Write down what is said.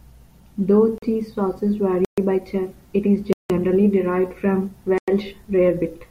Though cheese sauces vary by chef, it is generally derived from Welsh rarebit.